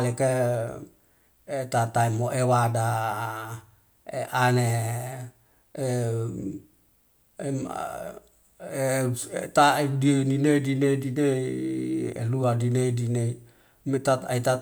etata moewada eane etei di ninedi nedide elua dinedine mai etatai